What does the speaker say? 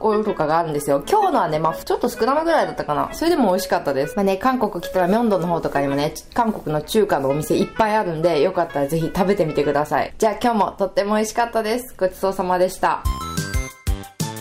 ころとかがあるんですよ今日のはねまあちょっと少なめぐらいだったかなそれでも美味しかったですまあね韓国来たらミョンドンの方とかにもね韓国の中華のお店いっぱいあるんでよかったらぜひ食べてみてくださいじゃあ今日もとっても美味しかったですごちそうさまでした